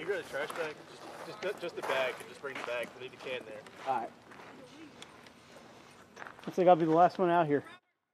you grab the trash bag? Just, just, just the bag. Just bring the bag. Leave the can there. All right. Looks like I'll be the last one out here.